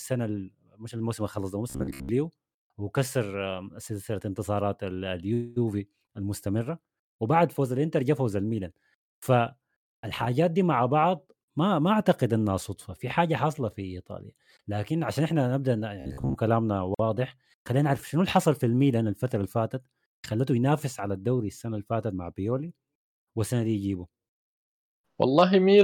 السنه مش الموسم اللي خلص الموسم اللي قبليه وكسر سلسله انتصارات اليوفي المستمره وبعد فوز الانتر جاء فوز الميلان فالحاجات دي مع بعض ما ما اعتقد انها صدفه في حاجه حاصله في ايطاليا لكن عشان احنا نبدا يعني يكون كلامنا واضح خلينا نعرف شنو اللي حصل في الميلان الفتره اللي فاتت خلته ينافس على الدوري السنه اللي فاتت مع بيولي والسنه دي يجيبه والله ميلان